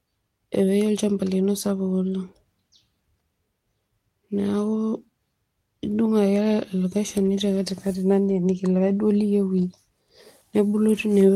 ewoi sapuk neaku idung Ake likae shani tekatikati nimbungue likae duo liyieu iyienebulu tinewueji.